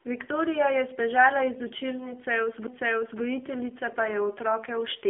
Viktorija je zbežala iz učilnice, vzgojiteljica pa je otroke oštela.